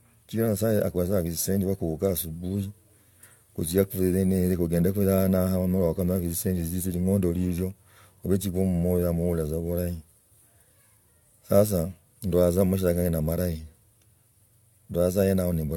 sichira nyosaye saindi bisa khubukaa asubuhi gutzie ebwene hii gugendekho hano hao naakanako nende tzisendi zisyo ling'ondo liliyo embochi bwo mmoyo amuhula za bulahi sasa ndolanga tsa amasho yaka na amalahi ndolanga ahene yaho noblahi.